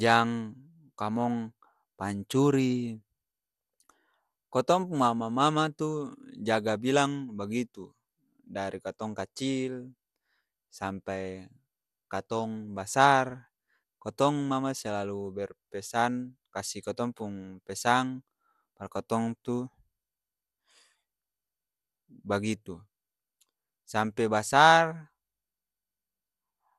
jang kamong pancuri, kotong pung mama-mama tu jaga bilang bagitu, dari katong kacil sampai katong basar kotong mama selalu berpesan, kasih kotong pung pesang par kotong tu bagitu, sampe basar